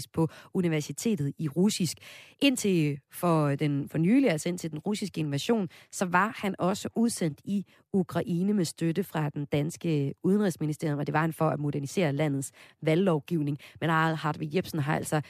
på Universitetet i Russisk. Indtil for, den, for nylig, altså indtil den russiske invasion, så var han også udsendt i Ukraine med støtte fra den danske udenrigsministerium, og det var han for at modernisere landets valglovgivning. Men Harald Hartvig Jebsen har altså